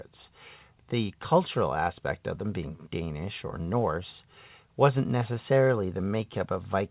the cultural aspect of them, being Danish or Norse, wasn't necessarily the makeup of